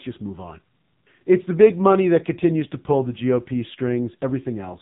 just move on. It's the big money that continues to pull the GOP strings. Everything else